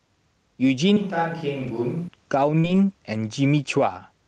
Eugene Tan Kheng Boon Gao Ning and Jimmy Chua